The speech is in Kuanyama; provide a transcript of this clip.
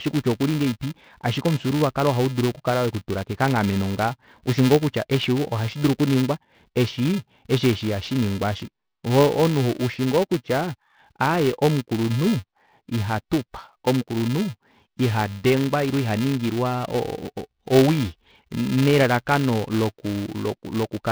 kutya okuli ngahelipi ashike omufyuululwakalo ohaudulu okukala wekutula kekanghameno ngaa ushi ngoo kutya eshi ohashidulu okuningwa eshi eshi eshi ihashinginwa aashi o- o omunhu ushi ngoo kutya aaye omukulunhu ihatukwa omukulunhu ihadengwa ile ihaningila owii nelalakano loku loku